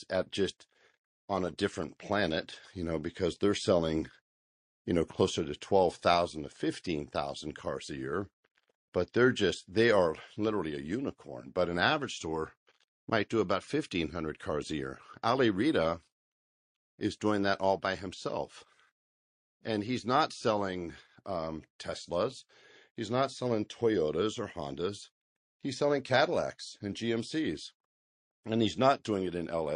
at just on a different planet, you know, because they're selling, you know, closer to 12,000 to 15,000 cars a year. But they're just, they are literally a unicorn. But an average store, might do about 1,500 cars a year. Ali Reda is doing that all by himself. And he's not selling um, Teslas, he's not selling Toyotas or Hondas. He's selling Cadillacs and GMCs. And he's not doing it in LA